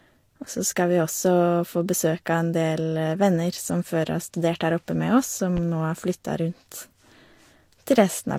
Og så skal vi også få besøk av en del venner som før har studert her oppe med oss, som nå har flytta rundt til resten av